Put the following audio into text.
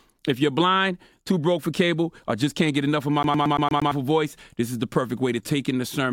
If you're blind, too broke for cable, or just can't get enough of my beautiful voice, this is the perfect way to take in the sermons